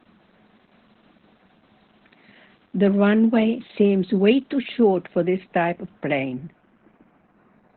The runway seems way to short for this type of plane.